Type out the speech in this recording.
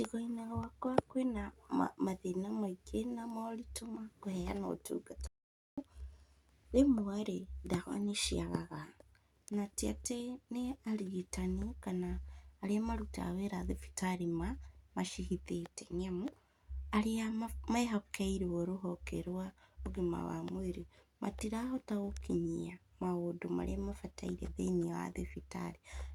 Gĩcigo-inĩ gĩakwa kwĩna ma mathĩna maingĩ na moritũ ma kũheana motungata rĩmwe rĩ, ndawa nĩciagaga, na tĩ atĩ nĩ arigitani kana arĩa marutaga wĩra thibitarĩ ma macihithĩte nĩamu arĩa mehokeirwo rũhonge rwa ũgima wa mwĩrĩ matirahota gũkinyia maũndũ marĩa mabatairie thĩinĩ wa thibitarĩ,